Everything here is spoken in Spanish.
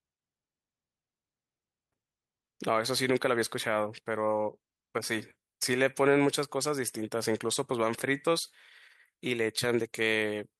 No, eso sí nunca lo había escuchado, pero pues sí, sí le ponen muchas cosas distintas, incluso pues van fritos y le echan de que